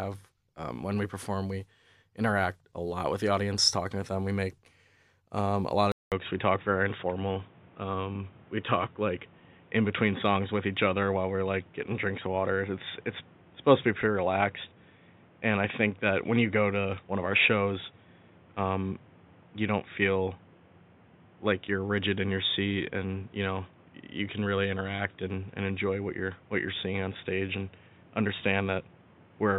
um, when we perform. We interact a lot with the audience, talking with them. We make um, a lot of jokes. We talk very informal. Um, we talk like in between songs with each other while we're like getting drinks of water. It's it's supposed to be pretty relaxed, and I think that when you go to one of our shows, um, you don't feel like you're rigid in your seat, and you know you can really interact and, and enjoy what you're what you're seeing on stage and understand that we're